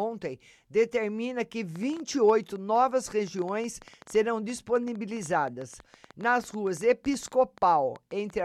ontem, determina que 28 novas regiões serão disponibilizadas nas ruas Episcopal, entre